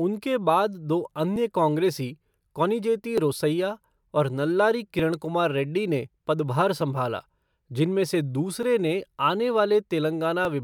उनके बाद दो अन्य कांग्रेसी, कोनिजेती रोसैया और नल्लारी किरण कुमार रेड्डी ने पदभार संभाला, जिनमें से दूसरे ने आने वाले तेलंगाना